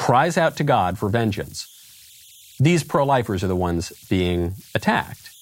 cries out to God for vengeance. These pro lifers are the ones being attacked.